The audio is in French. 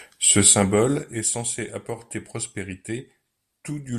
Ce symbole est censé apporter prospérité tout du